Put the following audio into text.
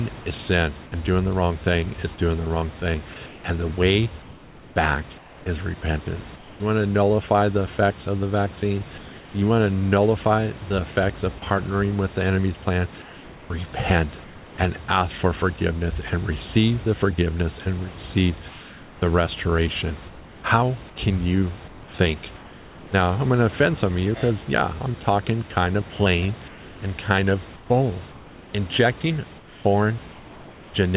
is sin, and doing the wrong thing is doing the wrong thing. And the way back is repentance. You want to nullify the effects of the vaccine. You want to nullify the effects of partnering with the enemy's plan. Repent and ask for forgiveness and receive the forgiveness and receive the restoration. How can you think? Now, I'm going to offend some of you because, yeah, I'm talking kind of plain and kind of bold. Injecting foreign